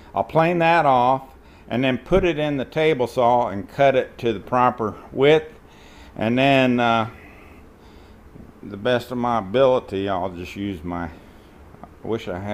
I'll plane that off and then put it in the table saw and cut it to the proper width. And then uh, the best of my ability, I'll just use my, I wish I had